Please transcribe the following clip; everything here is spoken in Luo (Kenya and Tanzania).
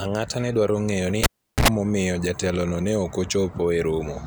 ang'ata ne dwaro ng'eyo ni momiyo jatelo no ne ok ochopo e romo